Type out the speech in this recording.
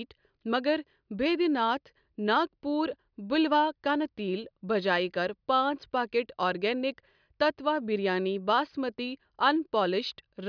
مگر Baidyanath Nagpur بِلواکنہٕ تیٖل بجاۓ کر پانٛژھ packet organic Tattva biryani basmati unpolished